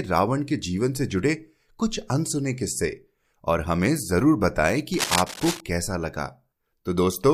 रावण के जीवन से जुड़े कुछ अनसुने किस्से और हमें जरूर बताएं कि आपको कैसा लगा तो दोस्तों